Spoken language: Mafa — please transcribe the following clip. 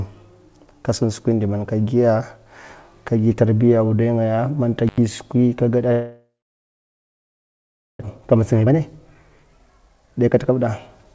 ka yika a'ka maffahi ka gi tarbiya a’ wudari ngaya man te gi suki ka gadata ka mitsi ngaya bane de kae kabda